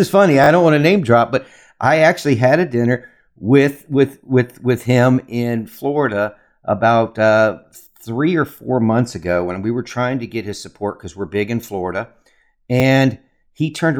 is funny. I don't want to name drop, but I actually had a dinner with with with with him in Florida about uh, three or four months ago when we were trying to get his support because we're big in Florida, and he turned